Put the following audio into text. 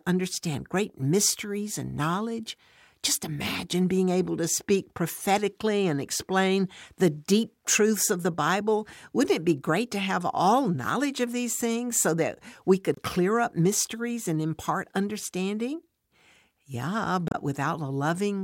understand great mysteries and knowledge. Just imagine being able to speak prophetically and explain the deep truths of the Bible. Wouldn't it be great to have all knowledge of these things so that we could clear up mysteries and impart understanding? Yeah, but without a loving,